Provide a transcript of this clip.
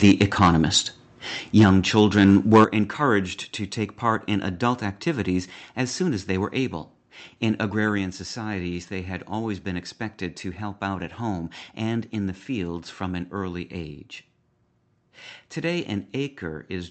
The Economist. Young children were encouraged to take part in adult activities as soon as they were able. In agrarian societies, they had always been expected to help out at home and in the fields from an early age. Today, an acre is